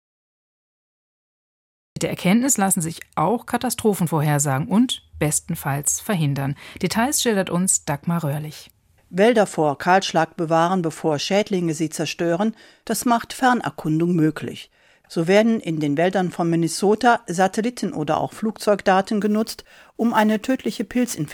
Ökosystems Mit der Erkenntnis lassen sich auch Katastrophen vorhersagen und bestenfalls verhindern. Details schildert uns Dagmar Röhrlich. Wälder vor Kahlschlag bewahren, bevor Schädlinge sie zerstören, das macht Fernerkundung möglich. So werden in den Wäldern von Minnesota Satelliten oder auch Flugzeugdaten genutzt, um eine tödliche Pilzinfektion